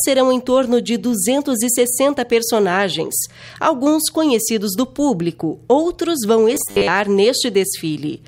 serão em torno de 260 personagens, alguns conhecidos do público, outros vão estrear neste desfile.